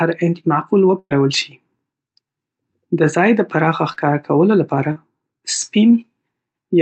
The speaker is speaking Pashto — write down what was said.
هر انچ معقول وکارول شي. د ځای د پراخه ښکاره کولو لپاره، سپین